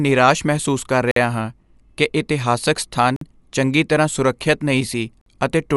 ਨਿਰਾਸ਼ ਮਹਿਸੂਸ ਕਰ ਰਿਹਾ ਹਾਂ ਕਿ ਇਤਿਹਾਸਕ ਸਥਾਨ ਚੰਗੀ ਤਰ੍ਹਾਂ ਸੁਰੱਖਿਅਤ ਨਹੀਂ ਸੀ ਅਤੇ